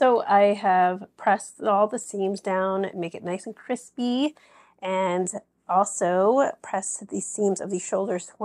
So I have pressed all the seams down, make it nice and crispy, and also press the seams of the shoulders